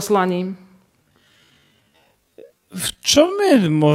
poslaním v čom je